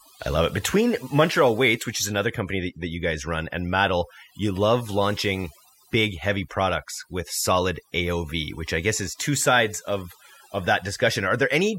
I love it. Between Montreal Weights, which is another company that, that you guys run, and Maddle, you love launching big heavy products with solid AOV, which I guess is two sides of of that discussion. Are there any